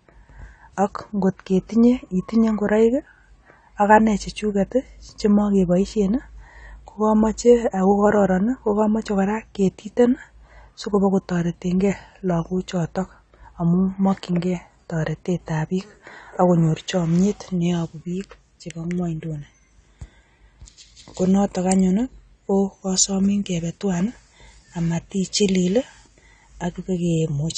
chuton.ak iko ketinye itinyee ikoroik kii ak anee chu chuket chemokeboishen kokomoche okororo nii kokomoche koraa ketiten sibo kotoreten gee loko choton amu mokin gee torete ab bik ak konyor choimiet neyopu bik chebo ngwoiduni, ko noton anyun nii kokosomii kebe twan nii amat ichilil lii ak ibokimuch